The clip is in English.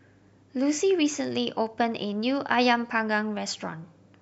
Lucie recently opened a new Ayam Panggang restaurant